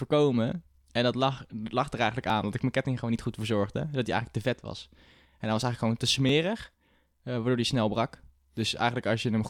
voorkomen. En dat lag, lag er eigenlijk aan, dat ik mijn ketting gewoon niet goed verzorgde. Dat die eigenlijk te vet was. En hij was eigenlijk gewoon te smerig, eh, waardoor die snel brak. Dus eigenlijk als je hem